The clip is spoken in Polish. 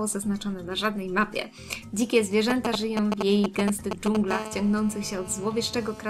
zaznaczone na żadnej mapie. Dzikie zwierzęta żyją w jej gęstych dżunglach, ciągnących się od złowieszczego